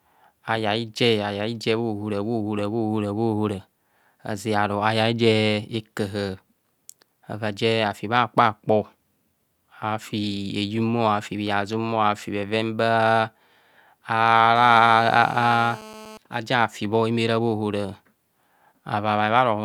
oyai je, ayai je bhaohara, bhaohora, bhaaha bhaohora, aza ara oyai je akahaa, avaa je afi bha kpakpo, afi eyum bho, afi bhihazum bho, afi bheven baa baa baa a a, aja fi bho ma ra bha ohoro, avaa bae bha rohon,